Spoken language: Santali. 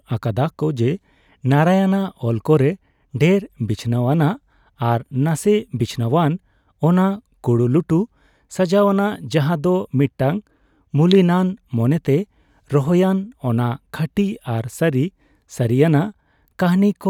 ᱟᱠᱟᱫᱟ ᱠᱚ ᱡᱮ, ᱱᱟᱨᱟᱭᱚᱱᱟᱜ ᱚᱞ ᱠᱚᱨᱮ ᱰᱷᱮᱨ ᱵᱤᱪᱷᱱᱟᱹᱣ ᱟᱱᱟᱜ ᱟᱨ ᱱᱟᱥᱮ ᱵᱤᱪᱷᱱᱟᱹᱣᱟᱱ; ᱚᱱᱟ ᱠᱩᱲᱩᱞᱩᱴᱷᱩ ᱥᱟᱡᱟᱣᱱᱟ, ᱡᱟᱦᱟ ᱫᱚ ᱢᱤᱫᱴᱟᱝ ᱢᱩᱞᱤᱱᱟᱱ ᱢᱚᱱᱮᱛᱮ ᱨᱚᱦᱚᱭᱟᱱ, ᱚᱱᱟ ᱠᱷᱟᱹᱴᱤ ᱟᱨ ᱥᱟᱹᱨᱤ ᱥᱟᱹᱨᱤᱱᱟᱜ ᱠᱟᱹᱦᱱᱤ